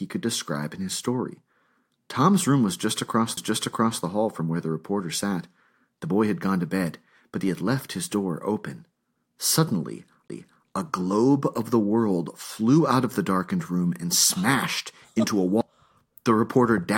he could describe in his story. Tom's room was just across the hall from where the reporter sat. The boy had gone to bed, but he had left his door open. Suddenly, a globe of the world flew out of the darkened room and smashed into a wall. The reporter